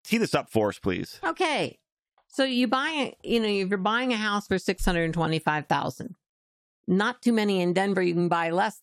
tee this up for us, please. Okay. So you buy, you know, if you're buying a house for 625000 not too many in Denver. You can buy less